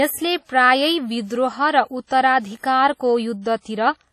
यसले प्रायै विद्रोह र उत्तराधिकारको युद्धतिर